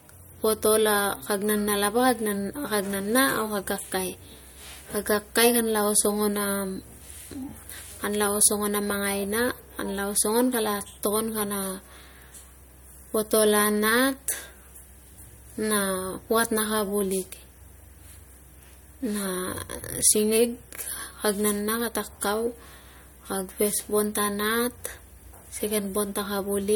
potol a, kag nana lava, kag na- nana, au kag kakai. Kag kakai kanla osongon am kanla osongon a mang aina, kanla osongon kanla tokon kana potol a nat na puat na kavulik. Na singig kag nana kata kau na kag fes bon ta nat, secon bon ta kavulik,